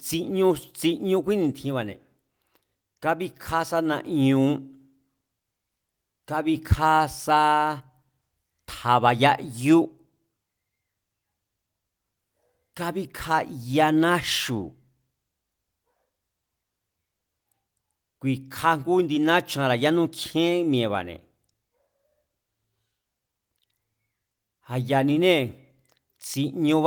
tsi̱ñu kúí ni̱tjinba̱ne̱, kábíkjá sá nañú, kábíkjá sá tja̱ba̱ yayú, kábíkjá ya náxu̱, ku̱i̱kja ngú indi nachanra̱ yánú kjíén mi̱e̱ba̱ne̱. A̱ ya̱ninée̱ tsi̱ñubáne̱